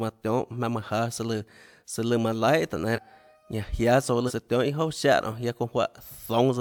søã lùã søã manã tionhâ jmaønâ manã jáâ søã lùã søã lùã manã lainhà tùhå nénâ nenã jiáâ søã søã tionhâ iâ jouà siáhã nonê guiaâ çounã juáhã zoúnâ